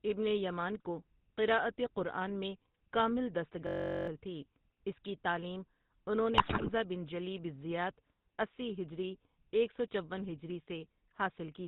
ابن یمان کو قرأت قرآن میں کامل دستگاہ حاصل تھی، اس کی تعلیم انہوں نے حمزہ بن جلیب الزیات اسی ہجری ،ایک سو چون ہجری سے حاصل کی